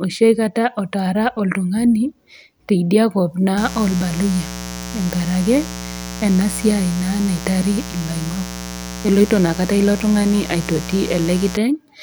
oshi aikata otaara oltung'ani, teidia kop naa olbaluyia, enkarake ena siai naitari iloing'ok. Eloito Ina kata ilo tung'ani aitoti ilo kiteng',